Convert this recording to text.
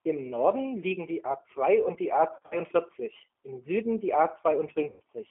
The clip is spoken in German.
Im Norden liegen die A-zwei und die A-zweiundvierzig, im Süden die A-zweiundfünfzig.